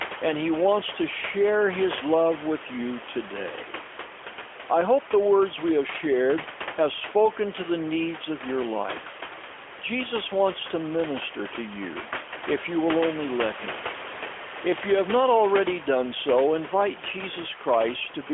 and He wants to share His love with you today. I hope the words we have shared have spoken to the needs of your life. Jesus wants to minister to you if you will only let Him. If you have not already done so, invite Jesus Christ to be